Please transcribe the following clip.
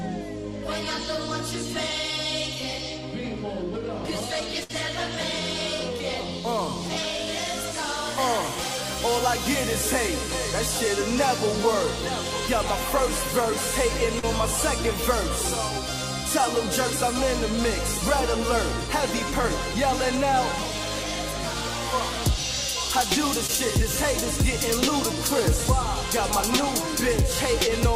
I do not the you who fake it. Cause fakers never make it. Uh. Haters call uh. All I get is hate, that shit'll never work. Got my first verse, hating on my second verse. Tell them jerks I'm in the mix, red alert, heavy perk, yelling out. I do the shit, this haters getting ludicrous. Got my new bitch hating on